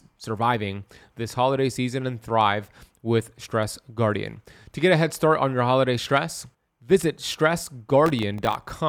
surviving this holiday season and thrive with Stress Guardian. To get a head start on your holiday stress, visit stressguardian.com